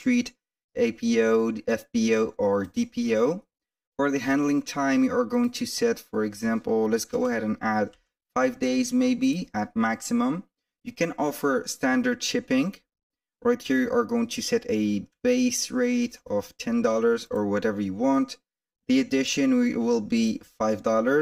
street, APO, FPO, or DPO. For the handling time, you are going to set, for example, let's go ahead and add five days maybe at maximum. You can offer standard shipping. Right here, you are going to set a base rate of $10 or whatever you want. The addition will be $5,